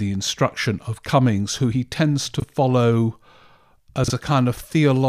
the instruction of Cummings, who he tends to follow as a kind of